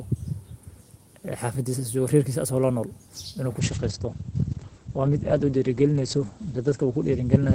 xaafadisa suurirkis asoo la nol inuu ku shaqeysto. Waa mid aad u diri gelinaysa dadka wuxuu dhiirigeliyaa